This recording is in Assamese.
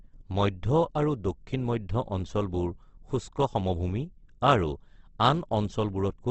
মধ্য আৰু দক্ষিণ-মধ্য অঞ্চলবোৰ শুষ্ক সমভূমি আৰু আন অঞ্চলবোৰতকৈ